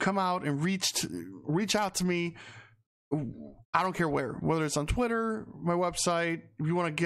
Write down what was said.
come out and reach to, reach out to me I don't care where, whether it's on Twitter, my website, if you want to